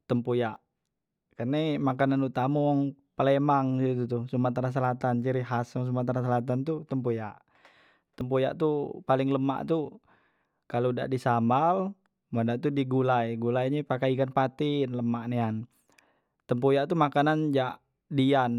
tempuyak karne makanan utamo wong palembang he itu tu sumatra selatan cere khas wong sumatra selatan tu tempuyak, tempuyak tu paling lemak tu kalu dak di sambal men dak tu di gulai, di gulai nye pake ikan patin lemak nian tempuyak tu makanan jak dian,